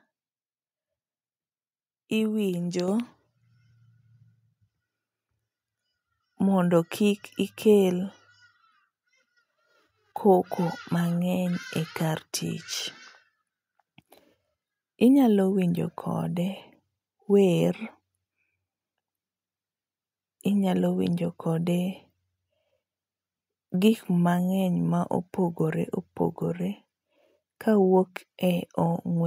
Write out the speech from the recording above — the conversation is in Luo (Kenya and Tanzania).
iwinjo mondo kik ikel koko mang'eny ekar tich. Inyalo winjo kode wer, inyalo winjo kode gik mang'eny ma opogore opogore kawuok e ong'ue